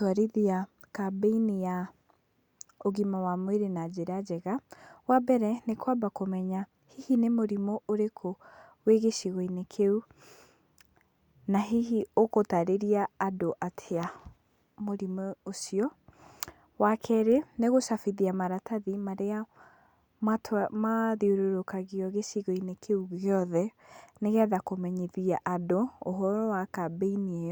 gũtwarithia kambĩini ya ũgima wa mwĩrĩ na njira njega, wambere nĩ kwamba kũmenya, hihi nĩ mũrimũ ũrĩkũ wĩ gĩcigo-inĩ kĩu, na hihi ũgũtarĩria andũ atĩa mũrimũ ũcio. Wakerĩ, nĩ gũcabithia maratathi marĩa matwa, mathĩũrũrũkagio gĩcigo-inĩ kĩu gĩothe, nĩgetha kũmenyithia andũ ũhoro wa kambeinĩ